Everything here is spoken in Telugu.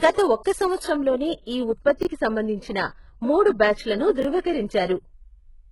గత ఒక్క సంవత్సరంలోనే ఈ ఉత్పత్తికి సంబంధించిన మూడు బ్యాచ్లను ధృవీకరించారు.